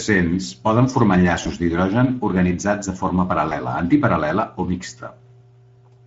adjacents poden formar enllaços d’hidrogen organitzats de forma paral·lela, antiparal·lela o mixta.